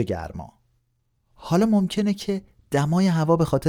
گرما حالا ممکنه که دمای هوا به خاطر